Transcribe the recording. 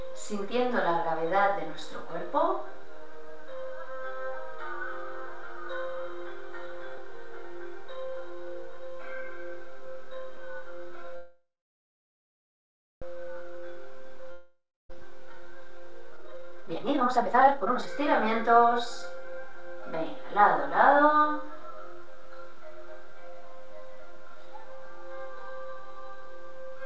sintiendo la gravedad de nuestro cuerpo. Bien, y vamos a empezar con unos estiramientos think. La la la.